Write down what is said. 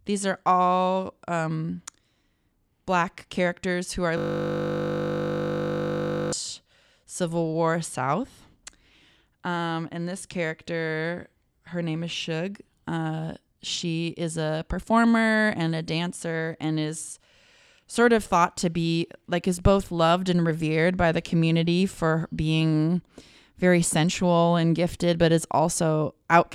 these are all um, black characters who are post Civil War South. Um, and this character, her name is Shug. Uh, she is a performer and a dancer and is sort of thought to be like is both loved and revered by the community for being very sensual and gifted but is also